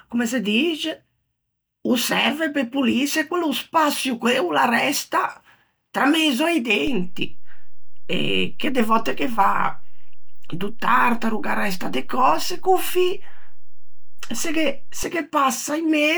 comme se dixe, o serve pe polîse quello spaçio che o l'arresta tramezo a-i denti, e che de vòtte ghe va do tartaro gh'arresta de cöse; co-o fî se ghe, se ghe passa in